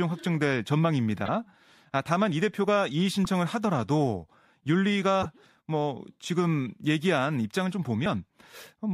확정될 전망입니다. 아, 다만 이 대표가 이의 신청을 하더라도 윤리가 뭐 지금 얘기한 입장을 좀 보면 뭐